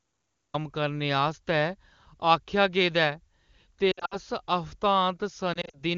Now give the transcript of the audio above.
कम्म करने आस्तै आखेआ गेदा ऐ जे अस हफ्तांत सनै